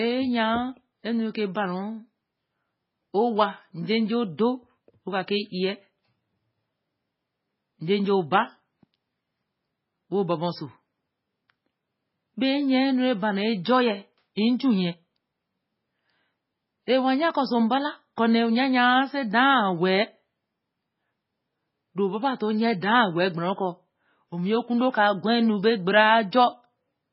yen enu ra ba ku owa njeje odoo ru kaa e yen njeje oba wo ba oso be yen enu re ba ru ejo ye nju yen re wa yen ko oso mba la oku ne yen yen edaa le le ru ba ba tōo yen edaa wēe gbere ko owi ku odo ka gor nu re jo